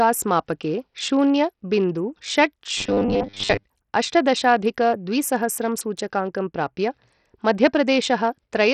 मापके शून्य बिन्दु षट् शून्य षट् अष्टदशाधिक द्विसहस्रं सूचकाङ्कं प्राप्य, मध्यप्रदेशः